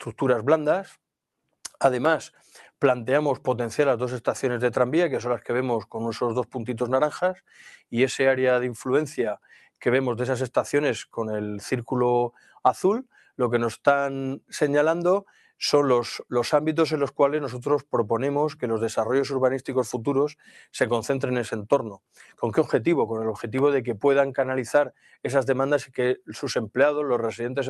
infraestructuras blandas. Además, planteamos potenciar las dos estaciones de tranvía, que son las que vemos con esos dos puntitos naranjas, y ese área de influencia que vemos de esas estaciones con el círculo azul, lo que nos están señalando son los, los ámbitos en los cuales nosotros proponemos que los desarrollos urbanísticos futuros se concentren en ese entorno. ¿Con qué objetivo? Con el objetivo de que puedan canalizar esas demandas y que sus empleados, los residentes,